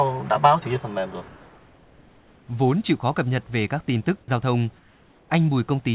sau đã báo chủ nhân phần mềm rồi vốn chịu khó cập nhật về các tin tức giao thông anh Bùi Công Tín